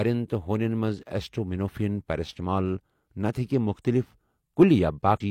بٮ۪ارٮ۪ن تہٕ ہوٛنٮ۪ن مَنٛز ایسٹامِنوفیٖن پیراسٹٕمال، نَتہٕ ہٮ۪کہِ مُختٕلِف کُلہِ یا باقی